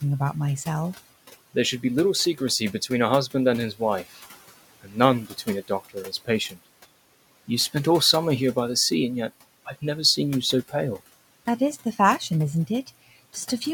about myself. There should be little secrecy between a husband and his wife, and none between a doctor and his patient. You spent all summer here by the sea, and yet I've never seen you so pale. That is the fashion, isn't it? Just a few